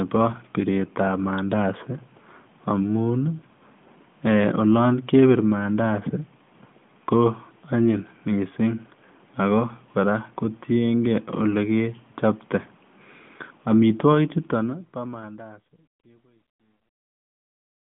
Bo biret ab mandasi amun yangebir mandasi ko anyin missing kora kotienge olekechobte amitwakik chutok Bo mandasi keiboishen